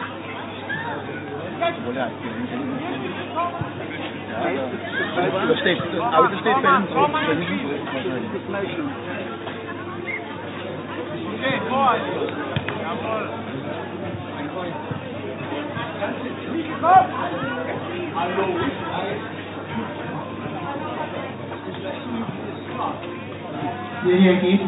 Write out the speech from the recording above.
Voilà, es geht Da steht, außen steht Bellen drauf. Das merkst du. Okay, vor, Hier die Ergebnisse